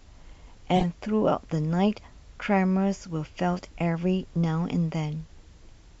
and throughout the night tremors were felt every now and then